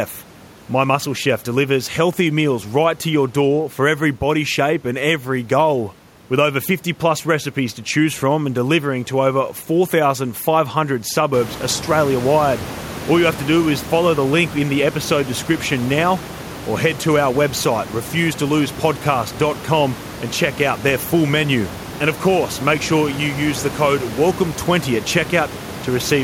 Chef. My Muscle Chef delivers healthy meals right to your door for every body shape and every goal. With over 50 plus recipes to choose from and delivering to over 4,500 suburbs Australia wide. All you have to do is follow the link in the episode description now or head to our website, refusetolosepodcast.com, and check out their full menu. And of course, make sure you use the code WELCOME20 at checkout to receive